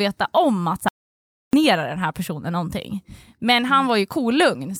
veta om att så planerar den här personen någonting. Men han var ju kolugn